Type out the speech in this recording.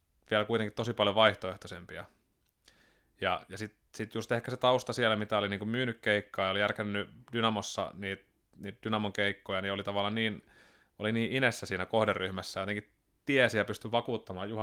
vielä kuitenkin tosi paljon vaihtoehtoisempia. Ja, ja sitten sit just ehkä se tausta siellä, mitä oli niinku myynyt keikkaa ja oli järkännyt Dynamossa niitä niit Dynamon keikkoja, niin oli tavallaan niin, oli niin inessä siinä kohderyhmässä, jotenkin tiesi ja pystyi vakuuttamaan